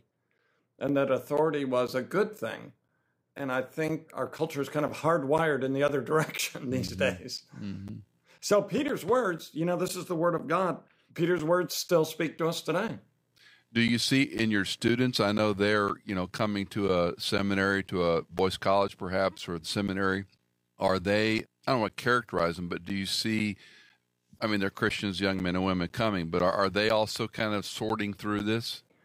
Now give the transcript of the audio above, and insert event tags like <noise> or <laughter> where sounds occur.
and that authority was a good thing and I think our culture is kind of hardwired in the other <laughs> direction these mm-hmm. days. Mm-hmm. So Peter's words, you know, this is the word of God. Peter's words still speak to us today. Do you see in your students? I know they're, you know, coming to a seminary, to a Boyce college perhaps, or the seminary. Are they, I don't want to characterize them, but do you see, I mean, they're Christians, young men and women coming, but are, are they also kind of sorting through this?